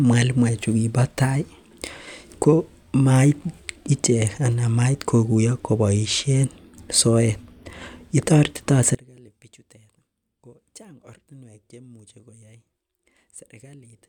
mwalimu ko mait icheket koguyo kobaishien soet, yetaretito sirkali ko Chang oratuniek cheimuche koyai, serkalit